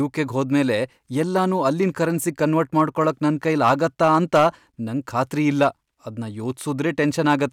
ಯು.ಕೆ.ಗ್ ಹೋದ್ಮೇಲೆ ಎಲ್ಲನೂ ಅಲ್ಲಿನ್ ಕರೆನ್ಸಿಗ್ ಕನ್ವರ್ಟ್ ಮಾಡ್ಕೊಳಕ್ ನನ್ಕೈಲ್ ಆಗತ್ತಾಂತ ನಂಗ್ ಖಾತ್ರಿಯಿಲ್ಲ, ಅದ್ನ ಯೋಚ್ಸುದ್ರೇ ಟೆನ್ಷನ್ ಆಗತ್ತೆ.